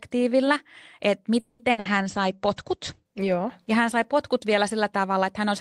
perspektiivillä, että miten hän sai potkut – Joo. Ja hän sai potkut vielä sillä tavalla, että hän olisi